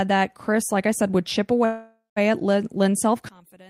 that Chris, like I said, would chip away at Lyn, Lyn's self confidence, telling her he